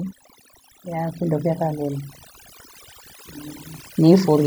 yaa kindochakago nifuriye.